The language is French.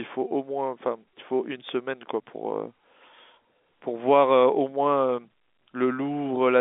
faut au moins, enfin, il faut une semaine, quoi, pour, euh, pour voir euh, au moins euh, le Louvre, la